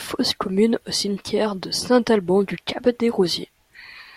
fosse commune au cimetière de Saint-Alban-du-Cap-des-Rosiers.